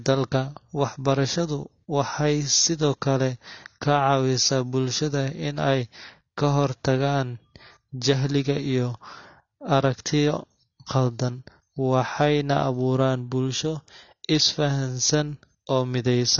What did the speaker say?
dalka. Waxbarashadu waxay sidoo kale ka caawisaa bulshada in ay ka hortagaan jahliga iyo aragtiyo qaldan, waxayna abuurtaa bulsho is fahamsan oo midaysan.